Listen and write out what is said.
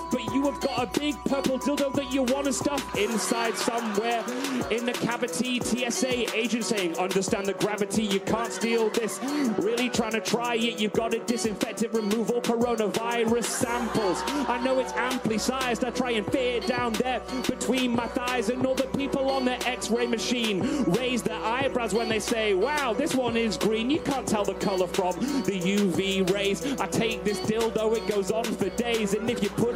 But you have got a big purple dildo that you want to stuff inside somewhere in the cavity. TSA agent saying, understand the gravity, you can't steal this. Really trying to try it, you've got to disinfect it, remove all coronavirus samples. I know it's amply sized, I try and fit it down there between my thighs and all the people on the x ray machine raise their eyebrows when they say, wow, this one is green, you can't tell the color from the UV rays. I take this dildo, it goes on for days. And if you put